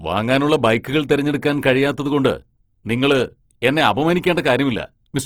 വാങ്ങാനുള്ള ബൈക്കുകൾ തിരഞ്ഞെടുക്കാൻ കഴിയാത്തതുകൊണ്ട് നിങ്ങള് എന്നെ അപമാനിക്കണ്ട കാര്യമില്ല, മിസ്റ്റർ.